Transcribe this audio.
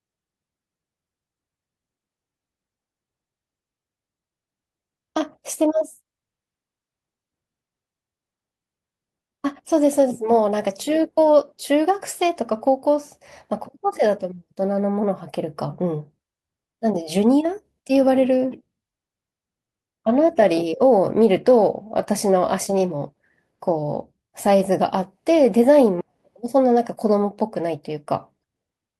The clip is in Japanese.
あ、してます。あ、そうです、そうです。もうなんか中高、中学生とか高校生、まあ高校生だと大人のものを履けるか。うん。なんで、ジュニアって呼ばれる、あのあたりを見ると、私の足にも、こう、サイズがあって、デザインもそんななんか子供っぽくないというか、